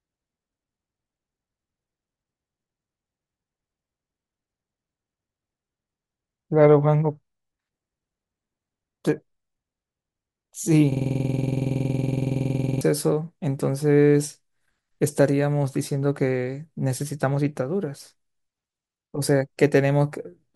claro, Juan, Sí, eso, entonces estaríamos diciendo que necesitamos dictaduras. O sea, que tenemos que, o